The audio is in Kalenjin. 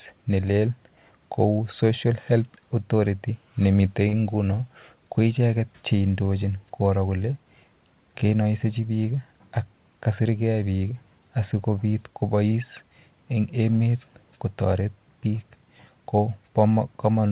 nelel kou social health authority nemitei nguno ko icheket cheindochin koro kole kainosechi biik ak kasirkei biik asikopit kobois eng emet kotoret biik ko po komonut